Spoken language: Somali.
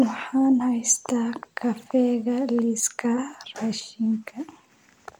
Waxaan haystaa kafeega liiska raashinka